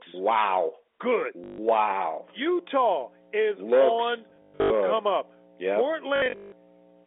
wow good. Wow. Utah is looks on the good. come up. Yep. Portland